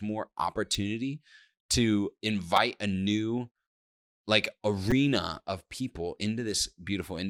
more opportunity to invite a new like arena of people into this beautiful